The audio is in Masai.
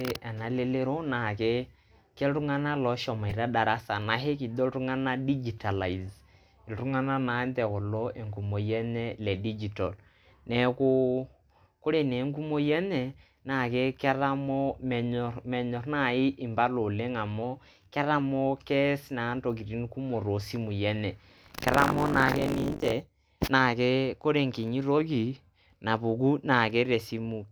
ena lelero, naake ke ltung'anak loshomoita darasa anashe kijo iltung'anak digitalized iltung'anak naanje kulo enkumoi enye le digital. Neeku kore naa enkumoi enye naake ketamoo menyor menyor naai impala oleng' amu ketamoo kees naa ntokitin kumok to simui enye. Ketamoo naake ninje naake kore enkinyi toki napuku naake te simu,